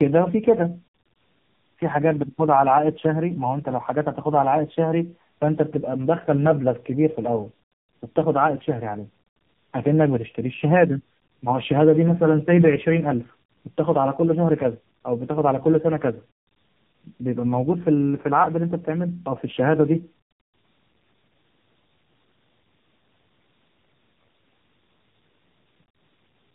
كده وفي كده في حاجات بتاخدها على عائد شهري ما هو انت لو حاجات هتاخدها على عائد شهري فانت بتبقى مدخل مبلغ كبير في الاول وبتاخد عائد شهري عليه اكنك بتشتري الشهادة ما هو الشهادة دي مثلا سايب 20000 وبتاخد على كل شهر كذا او بتاخد على كل سنة كذا بيبقى موجود في ال- في العقد اللي انت بتعمله او في الشهاده دي